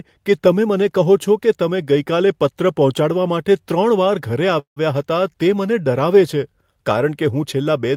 કે, તમે મને કહો છો કે તમે ગઈકાલે પત્ર પહોંચાડવા માટે ત્રણ વાર ઘરે આવ્યા હતા, તે મને ડરાવે છે, કારણ કે હું છેલ્લા બે